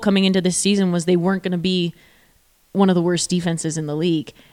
coming into this season was they weren't going to be one of the worst defenses in the league.